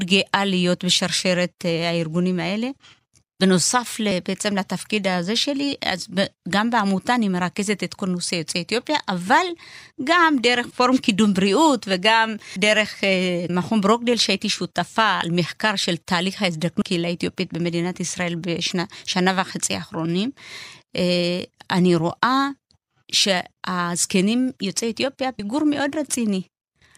גאה להיות בשרשרת אה, הארגונים האלה. בנוסף בעצם לתפקיד הזה שלי, אז גם בעמותה אני מרכזת את כל נושא יוצאי אתיופיה, אבל גם דרך פורום קידום בריאות וגם דרך אה, מכון ברוקדל, שהייתי שותפה על מחקר של תהליך ההזדקנות קהילה אתיופית במדינת ישראל בשנה וחצי האחרונים. אה, אני רואה שהזקנים יוצאי אתיופיה בפיגור מאוד רציני.